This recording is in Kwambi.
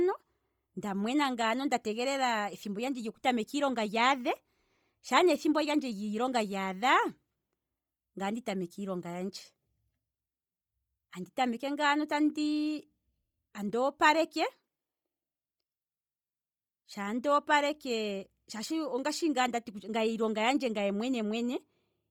nda tegelela ethimbo lyandje lyoku tameka iilonga lyaadhe, shaa ne ethimbo lyandje lyiilonga lyaadha, ngaye andi tameke iilonga yandje, andi tameke ngaano andi opaleke, shaashi ongaashi ngaa ndati kutya ngaye iilonga yandje ngaye mwene mwene